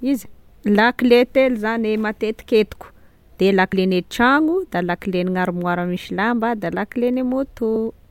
iza, lakile telo zane matetike entiko: de lakilene tragno, da lakilen'ny gnarmoara misy lamba da lakilene moto